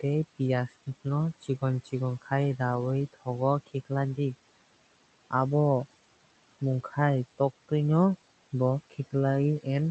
tei piyaj no chikon chikon khai rawui thogo khiklai di. Abo munkhai toktui no bo khiklaidi tei